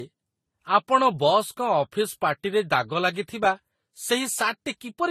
ଆପଣ ବସ୍‌ଙ୍କ ଅଫିସ୍ ପାର୍ଟିରେ ଦାଗ ଲାଗିଥିବା ସେହି ସାର୍ଟଟି କିପରି